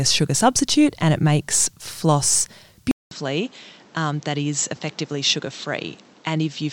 a sugar substitute, and it makes floss beautifully. Um, that is effectively sugar free, and if you